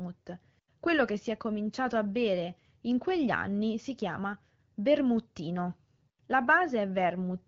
vermouth. Quello che si è cominciato a bere in quegli anni si chiama vermuttino. La base è vermouth